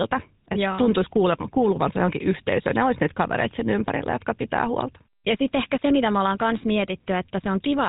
Että tuntuisi kuuluvansa johonkin yhteisöön ja olisi niitä kavereita sen ympärillä, jotka pitää huolta. Ja sitten ehkä se, mitä me ollaan myös mietitty, että se on kiva,